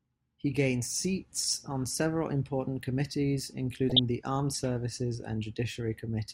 He gained seats on several important committees, including the Armed Services and Judiciary Committees.